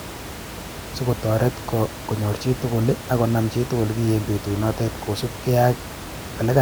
sikotoret konyoor chitugul akonaam chitugul kiiy en betunoten kosiibgeei ak